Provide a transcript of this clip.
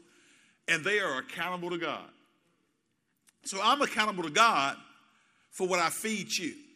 and they are accountable to God. So I'm accountable to God for what I feed you.